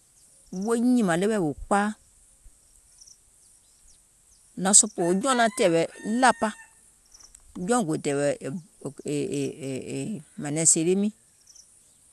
wo nyìmȧŋ ɗeweɛ̀ wò kpaa, wò naŋ sopoò jɔùŋ naŋ tɛ̀ɛ̀wɛ̀ lȧpa, jɔùŋ gò tɛ̀ɛ̀wɛ̀ è nɛ̀ŋ sèèle miiŋ,